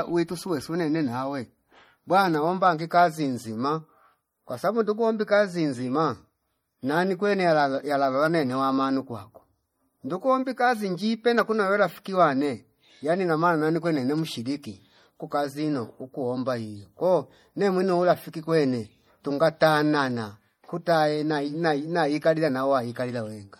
wetu suwe sunene nawe bwana ombange kazi zinzima kwasabu ndungu ombi kazi nzima nani kwene yaladha yaladhwane niwamanu kwakwa nduku ombi kazi njipe nakunorera fiki wane yani nama nani kwene ne mshilipi ku kazino ukuomba iyo ko nemwino ulafiki kwene tunga ta nana kutae na ina- ina- ina ikadila nawa ikalila wenga